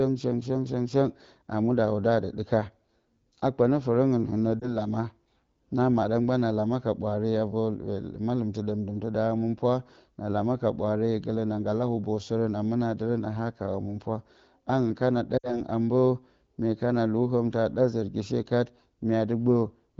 som-som a muɗǝ a wudǝ a dɨ ɗɨka. A kpanǝ fǝrǝngɨn. hɨnǝ lama. Na maɗa mgban na lama ka ɓwaare a vor mallɨmtɨ ɗǝm-ɗǝmtɨ da hǝmɨnpwa. Na lama lama ka ɓwaare gǝlǝ na nggala hubosǝrǝn a mɨna dǝrǝn a haka hǝmɨnpwa. Angɨn kana ɗa yang a mbǝ, mye kana luu hǝmtǝ a ɗa zǝrgi she kat, mya dɨ gbǝ.